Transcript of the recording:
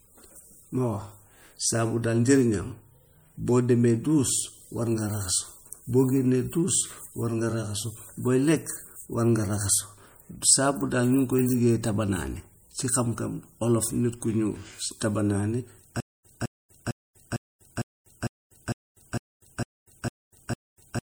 waa saabu daal njëriñam, boo demee duus war ngaa raxasu, boo génnee duus war nga raxasu, booy lekk war nga raxasu. Saabu daal ñu ngi koy liggéeyee tabanaane si xam-xam olof nit ku ñuul si tabanaane